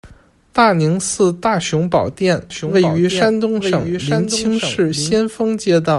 大宁寺大雄宝殿，位于山东省临清市先锋街道